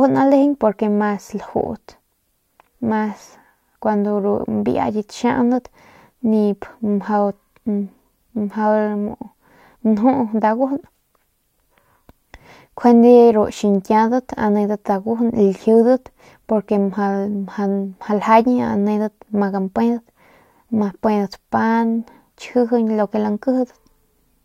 alejeng porque mas lajut mas cuandu ru mbiayat xiandat nip mjau nju dagujun njuande ru xiñkiudat nedat dagujun laljidat porque mjau ljañ mang npedat ma pe pan chjijiñ lo que lankiji